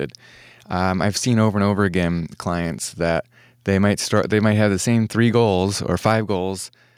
Um, I've seen over and over again clients that they might start, they might have the same three goals or five goals